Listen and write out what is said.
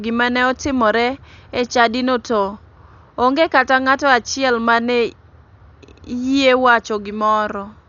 gima ne otimere e chadino to nge kata ng'ato achiel mane iyie wacho gimoro.